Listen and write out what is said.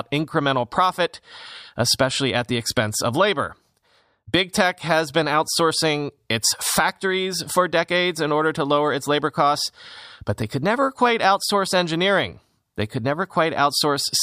incremental profit, especially at the expense of labor. Big tech has been outsourcing its factories for decades in order to lower its labor costs, but they could never quite outsource engineering. They could never quite outsource